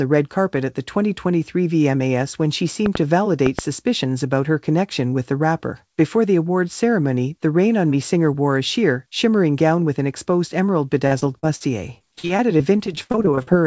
the red carpet at the 2023 VMAs when she seemed to validate suspicions about her connection with the rapper. Before the awards ceremony, the Rain on Me singer wore a sheer, shimmering gown with an exposed emerald bedazzled bustier. She added a vintage photo of her